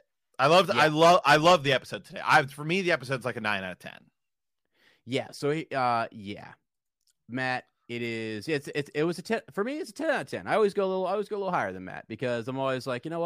I loved. Yeah. I love. I love the episode today. I for me, the episode's like a nine out of ten. Yeah. So he. Uh. Yeah. Matt. It is. It's. It's. It was a ten for me. It's a ten out of ten. I always go a little. I always go a little higher than Matt because I'm always like, you know